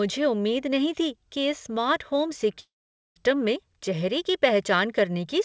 मुझे उम्मीद नहीं थी कि इस स्मार्ट होम सिक्योरिटी सिस्टम में चेहरे की पहचान करने की